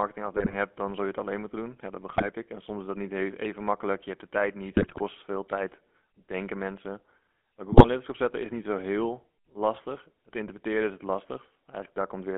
marketingafdeling hebt, dan zul je het alleen moeten doen. Ja, dat begrijp ik. En soms is dat niet even makkelijk. Je hebt de tijd niet, het kost veel tijd, denken mensen. Maar Google Analytics opzetten is niet zo heel lastig. Het interpreteren is het lastigst. Eigenlijk daar komt weer